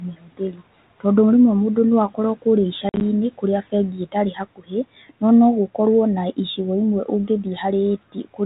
mũmĩhũthĩri tondũ rĩmwe mũndũ no akorwo kũrĩa icagi-inĩ kũria bengi itarĩ hakuhĩ, no nogũkorwo na icigo imwe ũngĩthiĩ harĩa AT